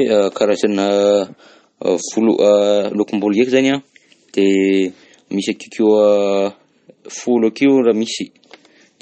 a karazana volo, lokom-bolo ndreky zany an, de misy akeokeo a folo akeo raha misy,